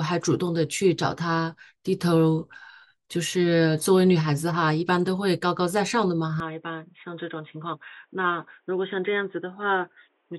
还主动的去找他低头，就是作为女孩子哈，一般都会高高在上的嘛哈，一般像这种情况。那如果像这样子的话，你